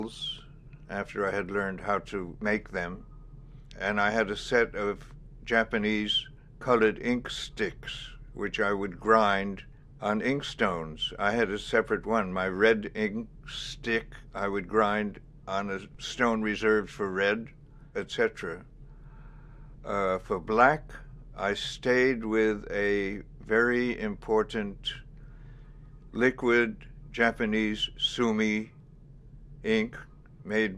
after I had learned how to make them, and I had a set of Japanese colored ink sticks which I would grind on inkstones. I had a separate one. My red ink stick I would grind on a stone reserved for red, etc. Uh, for black, I stayed with a very important liquid Japanese sumi ink made